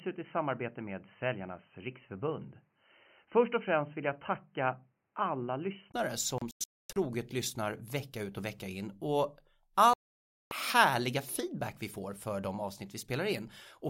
ges ut i samarbete med Säljarnas Riksförbund. Först och främst vill jag tacka alla lyssnare som så troget lyssnar vecka ut och vecka in och all härliga feedback vi får för de avsnitt vi spelar in och